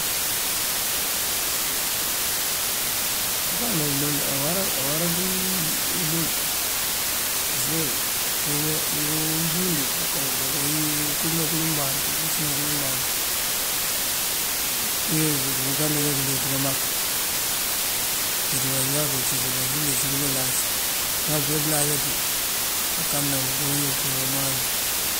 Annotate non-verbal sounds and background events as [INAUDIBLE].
[UNINTELLIGIBLE] awará, awará ţí ebol pasaka [UNINTELLIGIBLE] unjundi [HESITATION] kul kankobëna kun umbantu, kafucëna kun umbantu te kankanda já këleempëna mak. Cíţ manjakú, cíţ bafule, cíţ balaanc, ŋal pëyá bëlaña pí kankanda joon kunţúna umani,